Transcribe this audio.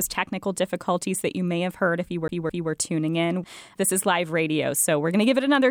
technical difficulties that you may have heard if you were tuning in. This is live radio, so we're going to give it another